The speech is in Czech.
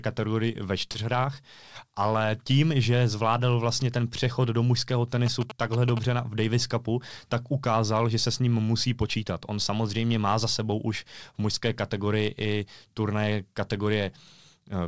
kategorii ve čtyřhrách, ale tím, že zvládal vlastně ten přechod do mužského tenisu takhle dobře na, v Davis Cupu, tak ukázal, že se s ním musí počítat. On samozřejmě má za sebou už v mužské kategorii i turnaje kategorie Eh,